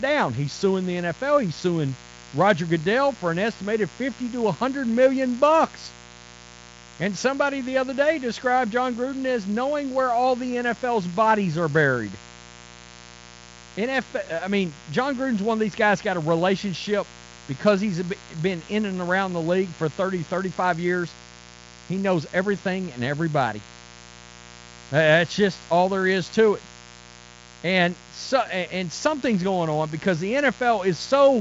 down. He's suing the NFL. He's suing Roger Goodell for an estimated 50 to 100 million bucks. And somebody the other day described Jon Gruden as knowing where all the NFL's bodies are buried. NFL, I mean, Jon Gruden's one of these guys got a relationship because he's been in and around the league for 30, 35 years, he knows everything and everybody. That's just all there is to it. And so, and something's going on because the NFL is so